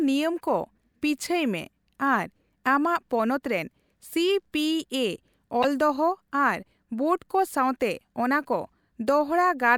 ᱱᱤᱭᱟᱹᱢ ᱠᱚ ᱯᱤᱪᱦᱟᱹᱭ ᱢᱮ ᱟᱨ ᱟᱢᱟᱜ ᱯᱚᱱᱚᱛ ᱨᱮᱱ ᱥᱤᱹᱯᱤᱹᱮ ᱚᱞᱫᱚᱦᱚ ᱟᱨ ᱵᱚᱨᱰᱠᱚ ᱥᱟᱣᱛᱮ ᱚᱱᱟ ᱠᱚ ᱫᱚᱲᱦᱟ